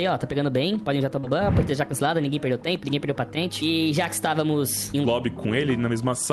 aí, ó, tá pegando bem. Paulinho já tomou ban, pode ter já cancelado, ninguém perdeu tempo, ninguém perdeu patente. E já que estávamos em lobby com ele na mesma